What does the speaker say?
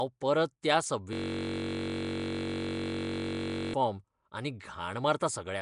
परत त्या Subway platform आनी घाण मारता सगळ्याक.